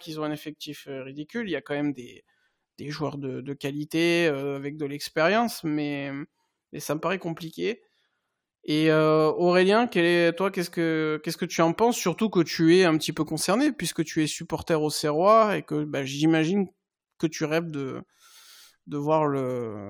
qu'ils ont un effectif ridicule. Il y a quand même des, joueurs de, qualité avec de l'expérience, mais, mais, ça me paraît compliqué. Et Aurélien, toi, qu'est-ce que, tu en penses Surtout que tu es un petit peu concerné, puisque tu es supporter au Serrois et que bah, j'imagine que tu rêves de, voir le,